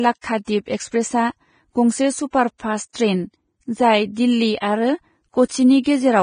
लाक्षाद्वीप एक्सप्रेसआ गंसे superfast train, जाय दिल्ली आरो क'च्चिनि गेजेराव